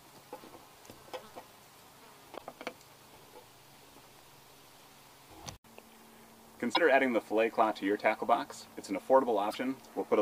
Consider adding the fillet claw to your tackle box. It's an affordable option. We'll put a